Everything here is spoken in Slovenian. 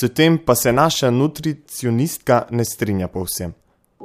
tem pa se naša nutricionistka ne strinja povsem.